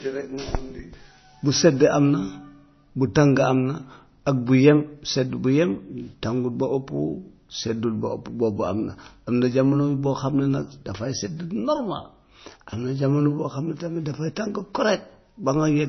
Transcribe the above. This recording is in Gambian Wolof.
rek moo am de, bu sedd am na, bu tàng am na ak bu yem sedd bu yem, tàngut ba ëpp, seddut ba ëpp boobu am na. Am na jamono boo xam ne nag dafay sedd normal, am na jamono boo xam ne tamit dafay tàng correct ba ma yëg